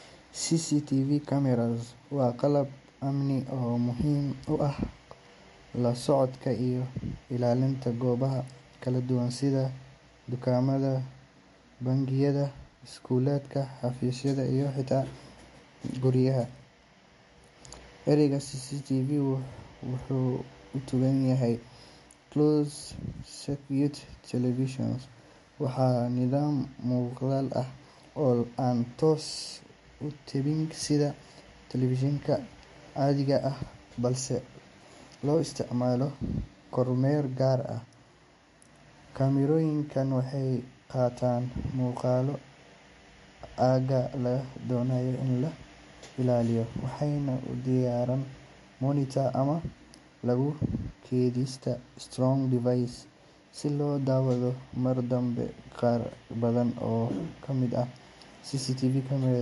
CCTV cameras waa qalab amni oo muhiim u ah la socodka iyo ilaalinta goobaha kala duwan sida dukaamada, bangiyada, iskuulada, xafiisyada, iyo xitaa guryaha. Erayga CCTV wuxuu u taagan yahay Closed-Circuit Television, waana nidaam muuqaal ah oo aan toos u tebin sida telefishinka caadiga ah balse loo isticmaalo kormeer gaar ah. Kaamirooyinkaan waxay qabtaan muuqaalka aagga la doonayo in la ilaaliyo waxayna u diraan monitor ama lagu keydiyaa storage device si loo daawado mar dambe. Qaar badan oo ka mid ah CCTV cameras